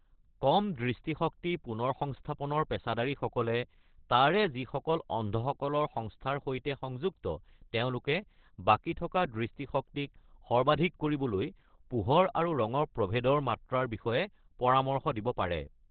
কম দৃষ্টিশক্তি পুনৰ্সংস্থাপনৰ পেছাদাৰীসকলে, তাৰে যিসকল অন্ধসকলৰ সংস্থাৰ সৈতে সংযুক্ত, তেওঁলোকে বাকী থকা দৃষ্টিশক্তিক সৰ্বাধিক কৰিবলৈ পোহৰ আৰু ৰঙৰ প্ৰভেদৰ মাত্ৰাৰ বিষয়ে পৰামৰ্শ দিব পাৰে।